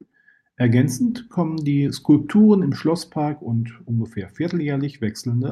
Ergänzend kommen die Skulpturen im Schlosspark und ungefähr vierteljährlich wechselnde